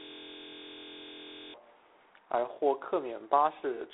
而获克勉八世